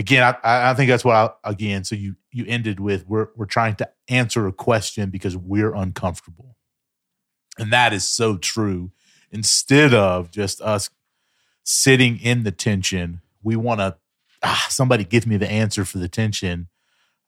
again, I, I think that's what I, again. So you you ended with we're we're trying to answer a question because we're uncomfortable, and that is so true. Instead of just us sitting in the tension, we want to ah, somebody give me the answer for the tension.